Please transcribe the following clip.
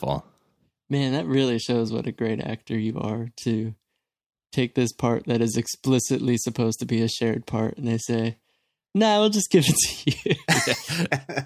Man, that really shows what a great actor you are to take this part that is explicitly supposed to be a shared part and they say, "Nah, we'll just give it to you."